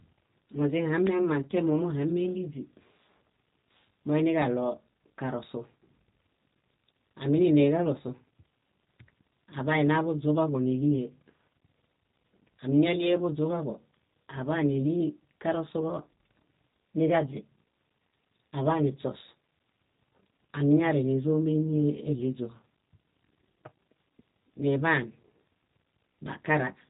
. Moźihamemaŋ témomuhamieɭiźi, moiniġaɭo karosu. Áminineġarosu, aḃainaḃuźuḃaḃo nílie. Ámiñalieḃuźuḃaḃo, áḃanili karosuġoniġaźib, aḃaniśos, amiñareŋ nízoeñimeɭiźo. Niḃaan, bakara.